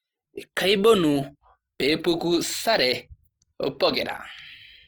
Kaibonu peepuku sare pokira